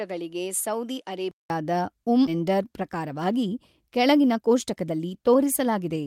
ವರ್ಷಗಳಿಗೆ ಸೌದಿ ಅರೇಬಿಯಾದ ಉಮ್ ಕ್ಯಾಲೆಂಡರ್ ಪ್ರಕಾರವಾಗಿ ಕೆಳಗಿನ ಕೋಷ್ಟಕದಲ್ಲಿ ತೋರಿಸಲಾಗಿದೆ.